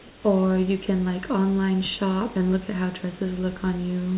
or you can like online shop and look at how dresses look on you